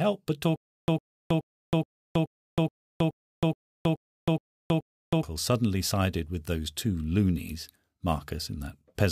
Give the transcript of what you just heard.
help but talk suddenly sided with those two loonies, Marcus and that